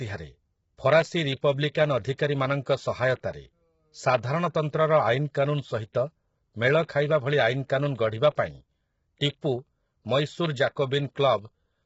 ମସିହାରେ ଫରାସୀ ରିପବ୍ଲିକାନ୍ ଅଧିକାରୀମାନଙ୍କ ସହାୟତାରେ ସାଧାରଣତନ୍ତ୍ରର ଆଇନକାନୁନ ସହିତ ମେଳ ଖାଇବା ଭଳି ଆଇନକାନୁନ ଗଢ଼ିବାପାଇଁ ଟିପୁ ମୈଶୂର ଜାକୋବିନ୍ କ୍ଲବ୍‌